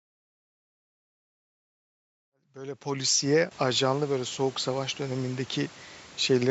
Yani baya Ee, güzel böyle polisiye, ajanlı böyle soğuk savaş dönemindeki şeyleri